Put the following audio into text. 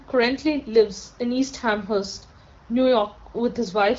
currently lives in East Amherst, New York with his wife